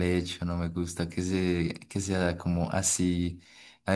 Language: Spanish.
hecho, no me gusta que se, que sea como así.